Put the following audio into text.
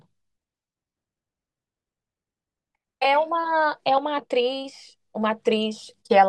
É uma, é uma atriz, uma atriz que ela